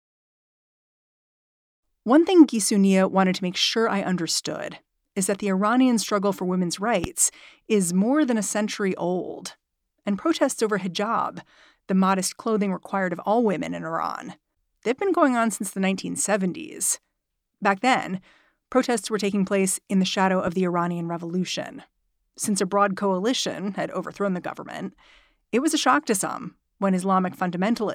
One thing Gissou Nia wanted to make sure I understood is that the Iranian struggle for women's rights is more than a century old, and protests over hijab, the modest clothing required of all women in Iran, they've been going on since the 1970s. Back then, protests were taking place in the shadow of the Iranian Revolution. Since a broad coalition had overthrown the government, it was a shock to some when Islamic fundamentalists